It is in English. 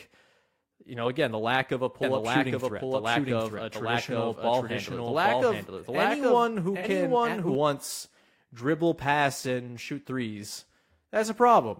you know, again, the lack of a pull up shooting threat, the lack of a traditional ball handler, the lack of anyone who can at once dribble, pass, and shoot threes, that's a problem.